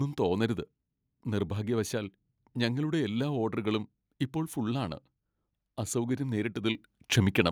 തോന്നരുത്, നിർഭാഗ്യവശാൽ, ഞങ്ങളുടെ എല്ലാ ഓഡറുകളും ഇപ്പോൾ ഫുൾ ആണ്. അസൗകര്യം നേരിട്ടതിൽ ക്ഷമിക്കണം.